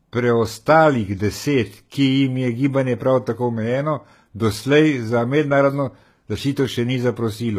Preostalih deset, ki jim je gibanje prav tako omejeno, doslej za mednarodno zaščito še ni zaprosilo.